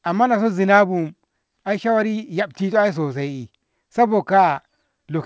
amma naso zina bu ai shawari yaftito sosai saboka'a lekoa